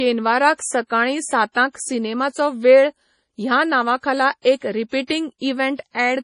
शेनवाराक सकाळीं सातांक सिनेमाचो वेळ ह्या नांवाखाला एक रीपीटींग इवँट ऍड